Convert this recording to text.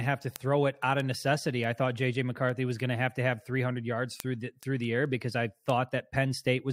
have to throw it out of necessity. I thought JJ McCarthy was going to have to have 300 yards through the through the air because I thought that Penn State was